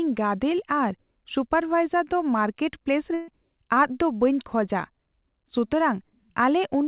ᱜᱟᱫᱮᱞ ᱟᱨ ᱥᱩᱯᱟᱨᱵᱷᱟᱭᱡᱟᱨ ᱫᱚ ᱢᱟᱨᱠᱮᱴᱯᱞᱮᱥ ᱨᱮ ᱟᱫᱽᱼᱫᱚ ᱵᱟᱹᱧ ᱠᱷᱚᱡᱟ ᱾ ᱥᱩᱛᱚᱨᱟᱝ ᱟᱞᱮ